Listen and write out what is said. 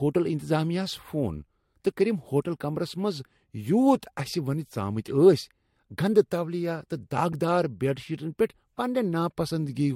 hotel انتظامیہ ہَس phone تہٕ کٔرِم ہوٹل کمرس منٛز یوٗت اسہِ ونہِ ژامٕتۍ ٲسۍ گندٕ تولِیا تہٕ داغدار بیڈ شیٹن پیٹھ پننہِ ناپسندیدگی